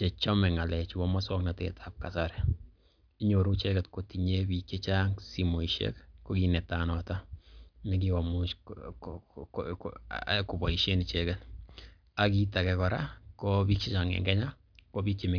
che chome ng'alechu bo muswaknatet ab kasari. Inyoru icheget kotinye biik che chang simoishek ko kiit netai noto nekigokomuch koboishen icheget. Ak kiit age kora ko biik che chnag en Kenya ko biik che